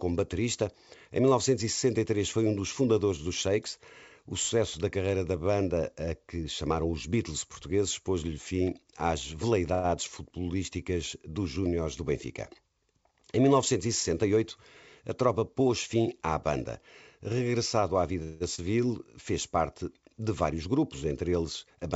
como baterista. Em 1963 foi um dos fundadores dos Shakes. O sucesso da carreira da banda, a que chamaram os Beatles portugueses, pôs-lhe fim às veleidades futebolísticas dos Júniores do Benfica. Em 1968, a tropa pôs fim à banda. Regressado à vida civil, fez parte de vários grupos, entre eles a